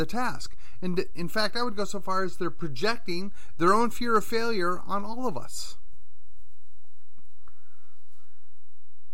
the task. And in fact, I would go so far as they're projecting their own fear of failure on all of us.